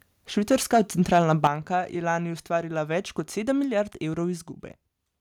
Švicarska centralna banka je lani ustvarila več kot sedem milijard evrov izgube.